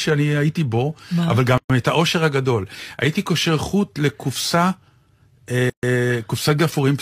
שאני הייתי בו, מה? אבל גם את האושר הגדול. הייתי קושר חוט לקופסה, אה, קופסת גפורים